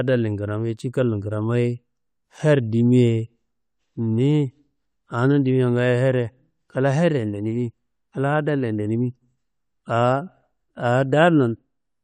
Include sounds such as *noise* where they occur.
adalle n kramo ye cikalle n kramo ye her dimi ye niyi awo dimia ngaayo her- ye, kla herreyen lenimi̧, kla adalleyen lenimi *hesitation* awo daalun